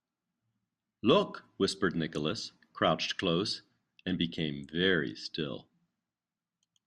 “Look!” whispered Nicholas, crouched close, and became very still.